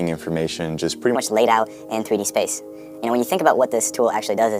information just pretty much laid out in 3D space. You know, when you think about what this tool actually does, it's